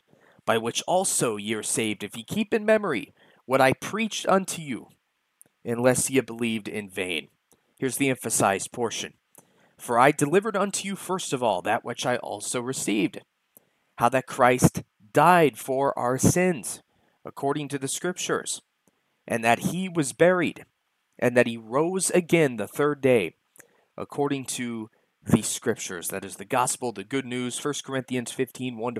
by which also ye are saved, if ye keep in memory what I preached unto you, unless ye believed in vain. Here's the emphasized portion. For I delivered unto you first of all that which I also received how that Christ died for our sins according to the scriptures, and that he was buried, and that he rose again the third day according to the scriptures. That is the gospel, the good news, 1 Corinthians 15 1 to